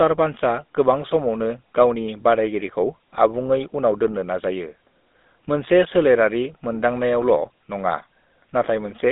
पान्चा गोबां समावनो गावनि बादायगिरिखौ आबुङै उनाव दोन्नो नाजायो, मोनसे सोलेरारि मोनदांनायावल' नङा, नाथाय मोनसे